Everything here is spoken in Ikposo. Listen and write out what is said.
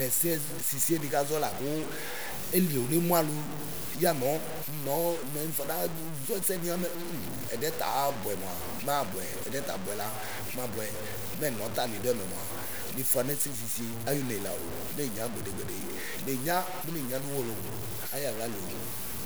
Anɛsɛʒ sisie nikaʒɔ laku ɛlɔ one mualu yanɔ nnɔɔ nɔnifɔnaʒɔ ɛsɛni amɛ ŋm ɛdiɛ taabʋɛ mua maabʋɛ ɛdiɛ tabʋɛ la mabʋɛ. Mɛ nɔta niduɛmɛ mua, nifua nɛsɛ sisi ayune Lao, menyɣ gbedegbede Nenyɣ mneyɣ nuwolowu ayaɣla lia.